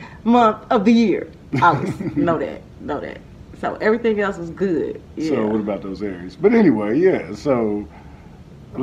month of the year. Always know that. Know that. So everything else was good. Yeah. So what about those areas? But anyway, yeah. So